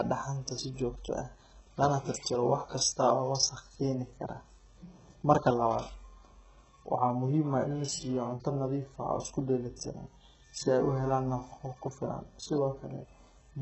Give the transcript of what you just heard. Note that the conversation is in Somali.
dhaxaanta si joogto ah, lana tirtiro wax kasta oo wasakh keeni kara. Marka labaad, waxaa muhiim ah in la siiyo cunto nadiif ah oo isku dheeli tiran si ay u helaan nafaqo ku filan. Sidoo kale,